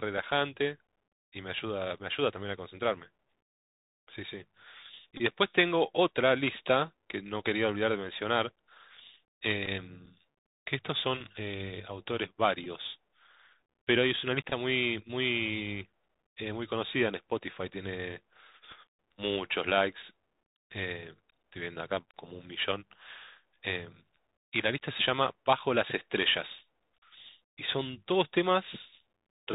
relajante, y me ayuda, me ayuda también a concentrarme. Sí, sí. Y después tengo otra lista que no quería olvidar de mencionar, em, que estos son eh, autores varios, pero es una lista muy, muy, eh, muy conocida en Spotify, tiene muchos likes, eh, estoy viendo acá como un millón, em, y la lista se llama Bajo las Estrellas. Y son todos temas